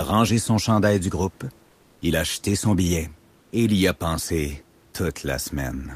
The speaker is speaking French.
rangé son chandail du groupe, il a acheté son billet, et il y a pensé toute la semaine.